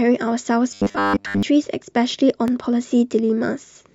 ourselves with other countries especially on policy dilemmas